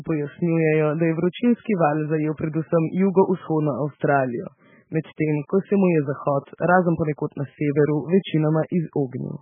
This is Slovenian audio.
pojasnjujejo, da je vročinski val zajel predvsem jugovzhodno Avstralijo, medtem ko se mu je zahod, razen ponekod na severu, večinoma izognil.